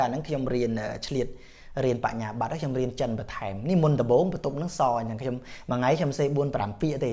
ាលហ្នឹងខ្ញុំរៀនឆ្លៀតរៀនបញ្ញាបត្រខ្ញុំរៀនចិនបន្ថែមនេះមុនដំបូងបន្ទប់ហ្នឹងសអញ្ចឹងខ្ញុំមួយថ្ងៃខ្ញុំសេ4 5ពាក្យទេ